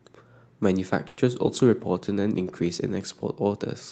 manufacturers also reported an increase in export orders